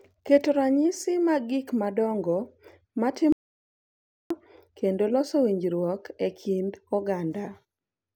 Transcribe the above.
Keto ranyisi mag gik madongo matimore kendo loso winjruok e kind oganda.